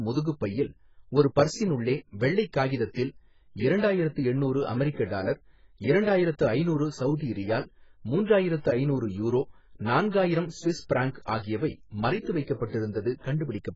முதுகு பையில் ஓர் பர்ஸின் உள்ளே வெள்ளை காகிதத்தில் இரண்டாயிரத்து எண்ணூறு அமெரிக்க டாலர், இரண்டாயிரத்து ஐநூறு சவுதி ரியால், மூன்றாயிரத்து ஐநூறு யூரோ, நான்காயிரம் சுவிஸ் பிராங்க் ஆகியவை மறைத்து வைக்கப்பட்டிருந்தது கண்டுபிடிக்கப்பட்டது.